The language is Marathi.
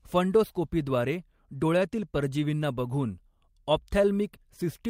फंडोस्कोपीद्वारे डोळ्यातील परजीवींना बघून ऑप्थॅल्मिक